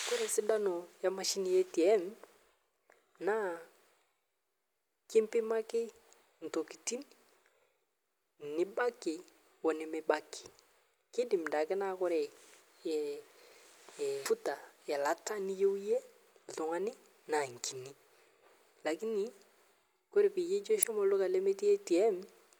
Ore esidano ee mashini ee ATM naa kimpimaki ntokitin nibaki oonimibaki kidim taake niaku ore mafuta niyieu iyie ltungani naa enkini lakini ore peyie Incho shomo olduka lemetii ATM